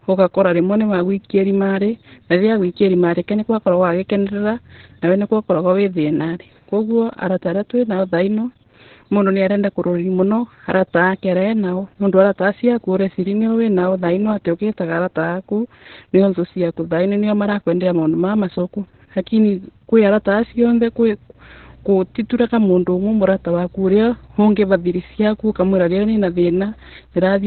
Ugakora rimwe ni wa kuikia irinari, na uguo agwikia irinari ke nikwa akoragwa agiragwa agikenerera, nawe nikwa ukoragwa wi thinari. Koguo arata aria aria twinao thaino, mundo niarenda kuroria muno arata ake aria anao, nundu arata acio aku ureciria nio winao thaino ati ugiitaga arata aku, nio nthu ciaku. Thaino nio, marakwendera maundu mama macuku. Lakini kwi arata acio anthe gu gutituraga murata urio ungiva thiri ciaku, ukamwiraga riria wina thina. Urathiere